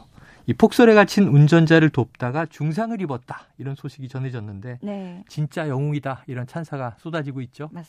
이 폭설에 갇힌 운전자를 돕다가 중상을 입었다 이런 소식이 전해졌는데 네. 진짜 영웅이다 이런 찬사가 쏟아지고 있죠.